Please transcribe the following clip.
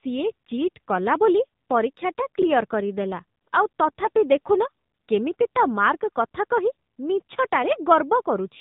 ସିଏ ଚି'ଟ୍ କଲା ବୋଲି ପରୀକ୍ଷାଟା କ୍ଲିୟର କରିଦେଲା, ଆଉ ତଥାପି ଦେଖୁନ କେମିତି ତା' ମାର୍କ କଥା କହି ମିଛଟାରେ ଗର୍ବ କରୁଛି ।